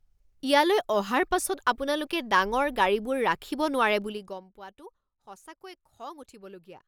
ইয়ালৈ অহাৰ পাছত আপোনালোকে ডাঙৰ গাড়ীবোৰ ৰাখিব নোৱাৰে বুলি গম পোৱাটো সঁচাকৈ খং উঠিবলগীয়া।